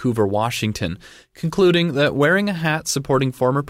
Washington, concluding that wearing a hat supporting former